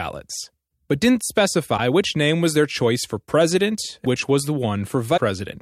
ballots, but didn't specify which name was their choice for president which was the one for vice president.